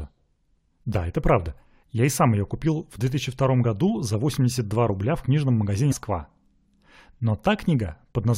Да, это правда. Я и сам ее купил в 2002 году за 82 рубля в книжном магазине «Москва». Но та книга под